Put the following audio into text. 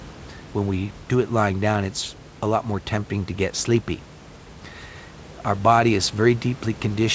when we do it lying down, it's a lot more tempting to get sleepy. Our body is very deeply conditioned